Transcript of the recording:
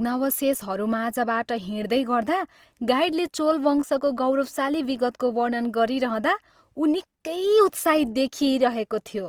भग्नावशेषहरूमाझबाट हिँड्दै गर्दा गाइडले चोल वंशको गौरवशाली विगतको वर्णन गरिरहँदा ऊ निकै उत्साहित देखिइरहेको थियो।